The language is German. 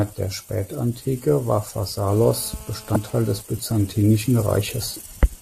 der Spätantike war Pharsalos Bestandteil des Byzantinischen Reiches.